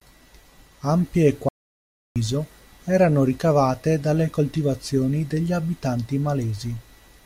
Ampie quantità riso erano ricavate dalle coltivazioni degli abitanti malesi.